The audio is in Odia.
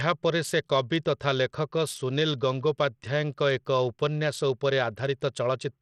ଏହାପରେ ସେ କବି ତଥା ଲେଖକ ସୁନୀଲ ଗଙ୍ଗୋପାଧ୍ୟାୟଙ୍କ ଏକ ଉପନ୍ୟାସ ଉପରେ ଆଧାରିତ ଚଳଚ୍ଚିତ୍ରର